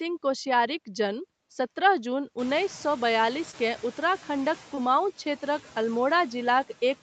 सिंह कोश्यारीक जन्म सत्रह जून उन्नीस सौ बयालीस केँ उत्तराखण्डक कुमांऊँ क्षेत्रक अल्मोड़ा जिलाक एक